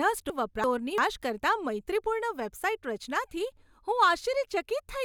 સ્ટોરની વપરાશકર્તા મૈત્રીપૂર્ણ વેબસાઈટ રચનાથી હું આશ્ચર્યચકિત થઈ